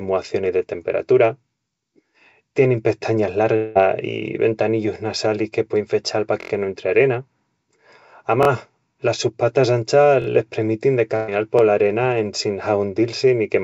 demuacionis de temperatura. Tienin pestañas largas i ventanillus nasalis que puein fechal pa que no entri arena. Amás, las sus patas anchas les premitin de caminal pola arena en sin ahundil-si ni